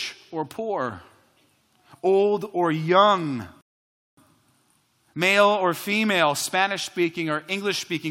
or poor, old or young, male or female, Spanish speaking or English speaking,